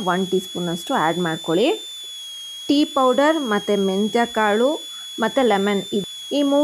one tea ಸ್ಪೂನಷ್ಟು add ಮಾಡ್ಕೊಳ್ಳಿ tea powder ಮತ್ತು ಮೆಂತ್ಯ ಕಾಳು ಮತ್ತು ಲೆಮನ್ ಇದು ಈ ಮೂರು